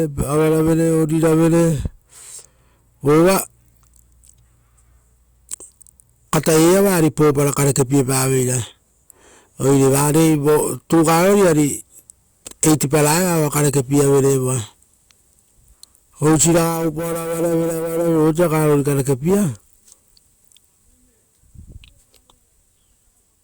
avaravere, oriravere vova katai-ia-iava ari vorusura karepiepa-veira oire votourei iava ari voresura vatara eva oa karekepieavere evoa. Oisi raga oupaoro avaravere-avaravere, ra vosa agaisitou rutu karekepiea, ra